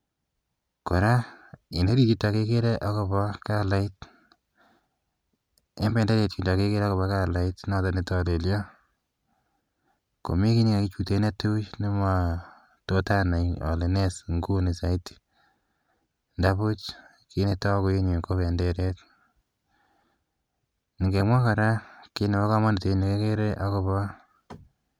Kora en ere yutok kekere akopa kalait notok ne talelia, ko mi ki ne kakichute ne tui ne mami tot anai ale ne inguni saidi ndapuch kit ne tagu en yu ko penderet. Ngemwa kora kiit nepo kamanut en yu kekere kora akopa